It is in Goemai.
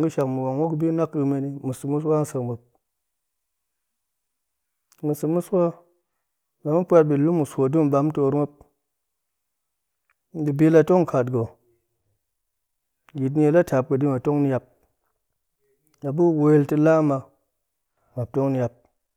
ga̱ shak ma̱ mang ma̱p ga̱bi naƙemeni ma̱ sa̱ ma̱ swa sek ma̱p, ma̱ sa̱ ma̱ swa la ma̱ pa̱t bitlung ma̱ swo dema̱ bam toor ma̱p dibi la tong katga̱ yitnie la tap ga̱ ɗi ma̱p tong niap la ɓa̱ wel tilaa ma ma̱p tong niap